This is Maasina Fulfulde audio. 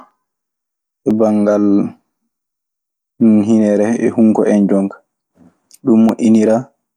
e banngal hinere e hunko en jon kaa. Ɗun moƴƴiniraa.